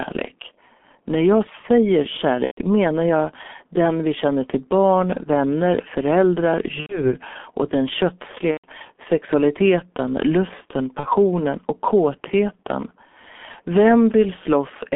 kärlek. När jag säger kärlek menar jag den vi känner till barn, vänner, föräldrar, djur och den kötsliga sexualiteten, lusten, passionen och kåtheten. Vem vill slåss